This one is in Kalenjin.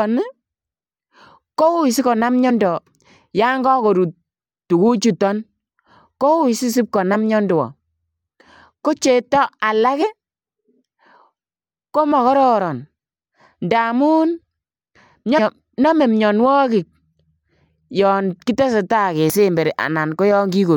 kouii sikonam miondo yoon kokorut tukuchuton kouii sisib konam miondo, kocheto ko alak komokororon ndamun nome mionwokik yoon kiteseta kesemberi anan ko yoon